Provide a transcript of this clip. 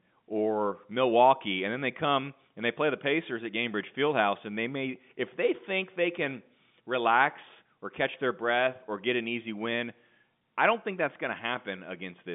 or Milwaukee, and then they come and they play the Pacers at Gainbridge Fieldhouse, and they may, if they think they can relax or catch their breath or get an easy win, I don't think that's going to happen against